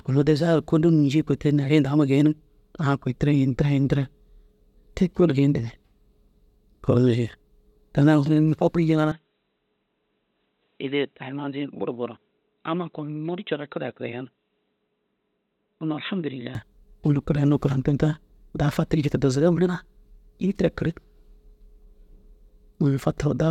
nuu diziyaa ŋa ru kôlunum ncii kôi te ru neere i ini daguma geeniŋ. A kôi tira in tira in tira te kôoli geentimmi. Naazire hee tani ai nuu fadirii jiŋa na ini ai tani nufadirii jiŋa buru bu ran. Amma kunno ru coo na kira ai kirayaan. Unnu alhamdîllaa owel kira ai unnu kirantirdaa daa fatirii jiki dazaga mire na ini tira kirig. Unnu fatiroo daa